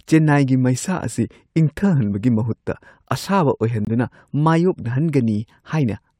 ꯆꯦꯟꯅꯥꯏꯒꯤ ꯃꯩꯁꯥ ꯑꯁꯤ ꯏꯪꯊꯍꯟꯕꯒꯤ ꯃꯍꯨꯠꯇ ꯑꯁꯥꯕ ꯑꯣꯏꯍꯟꯗꯨꯅ ꯃꯥꯢꯌꯣꯛꯅꯍꯟꯒꯅꯤ ꯍꯥꯏꯅ